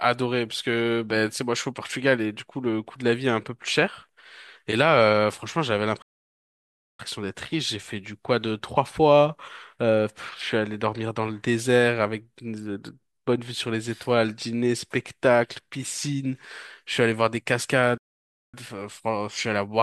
adoré parce que, ben, tu sais, moi, je suis au Portugal et du coup, le coût de la vie est un peu plus cher. Et là, euh, franchement, j'avais l'impression d'être riche. J'ai fait du quad trois fois. Euh, pff, je suis allé dormir dans le désert avec une- de bonne vue sur les étoiles, dîner, spectacle, piscine. Je suis allé voir des cascades. Enfin, fran- Je suis allé à